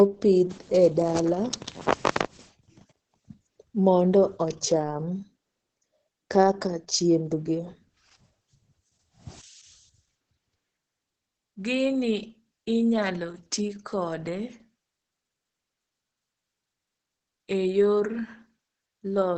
opidh e dala mondo ocham kaka chiembgi. Gini inyalo ti kode e yor